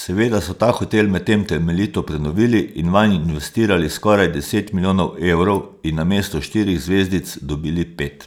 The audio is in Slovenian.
Seveda so ta hotel medtem temeljito prenovili in vanj investirali skoraj deset milijonov evrov in namesto štirih zvezdic dobili pet.